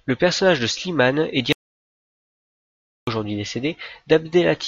Le personnage de Slimane est aujourd'hui décédé, d'Abdellatif